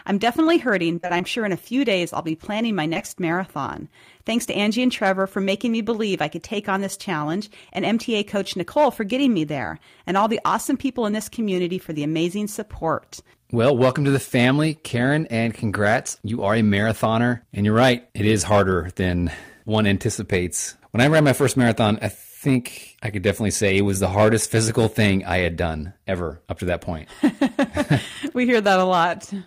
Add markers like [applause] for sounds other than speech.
I'm definitely hurting, but I'm sure in a few days I'll be planning my next marathon. Thanks to Angie and Trevor for making me believe I could take on this challenge, and MTA coach Nicole for getting me there, and all the awesome people in this community for the amazing support. Well, welcome to the family, Karen, and congrats. You are a marathoner, and you're right, it is harder than one anticipates. When I ran my first marathon, I think I could definitely say it was the hardest physical thing I had done ever up to that point. [laughs] we hear that a lot.